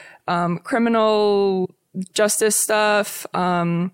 um, criminal justice stuff, um,